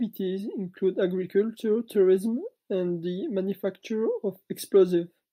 activities include agriculture, tourism and the manufacture of explosives.